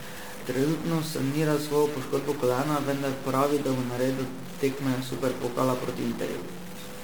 Trenutno sanira svojo poškodbo kolena, vendar pravi, da bo nared do tekme superpokala proti Interju.